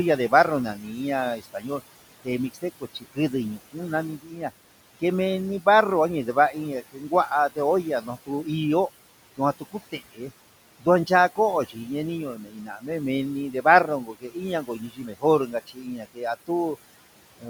olla de barro nani ña'a español de mixteco chí kidii ñoo unani ndiá keneni barro denainia ndetngua nee olla ndatuu ihó, nduan ndute hé ndoncha koche ndenió meneina ndeini de barro nguteinia ngo onixhi mejor ingachi atuu